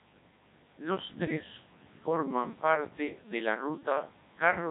Los tres forman parte de la ruta Carros